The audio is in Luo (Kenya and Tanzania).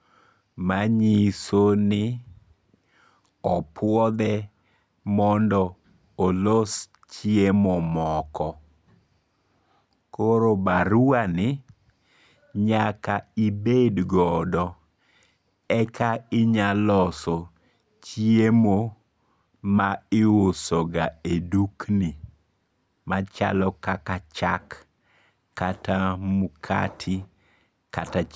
manyiso ni opuothe mondo olos chiemo moko, koro baruani nyaka ibed godo eka inya loso chiemo ma iuso ga e dukni machalo kaka chak kata mkati kata